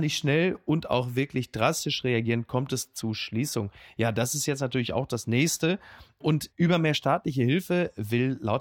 nicht schnell und auch wirklich drastisch reagieren, kommt es zu Schließungen. Ja, das ist jetzt natürlich auch das nächste. Und über mehr staatliche Hilfe will